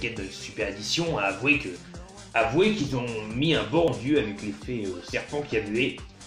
de super édition, a avoué avouez qu'ils ont mis un bon rendu avec l'effet euh, serpent qui a bué